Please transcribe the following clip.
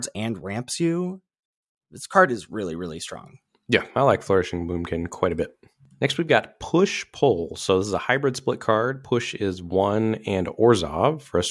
and ramps you. This card is really really strong. Yeah, I like Flourishing Bloomkin quite a bit. Next, we've got Push Pull. So, this is a hybrid split card. Push is one and Orzhov for a